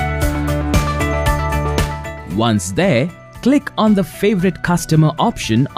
Once there, click on the Favorite Customer option